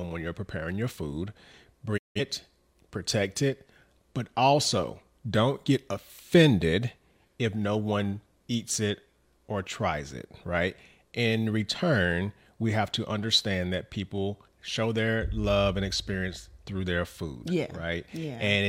when you're preparing your food. Bring it, protect it, but also don't get offended if no one eats it or tries it, right? In return, we have to understand that people show their love and experience through their food. Yeah. Right. Yeah. And